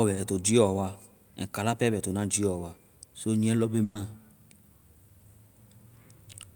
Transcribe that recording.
bɛ ai to jiiɛɔ wa. Ɛŋ kala pɛ bɛ tona jiiɛɔ wa. so nyiiɛ lɔbeŋ ma.